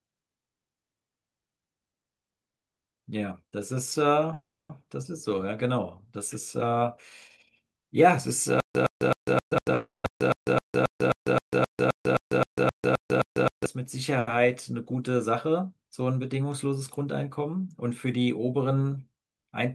ja, das ist, äh, das ist so, ja, genau. Das ist, äh, ja, es ist, äh, das mit Sicherheit eine gute Sache, so ein bedingungsloses Grundeinkommen. Und für die oberen ein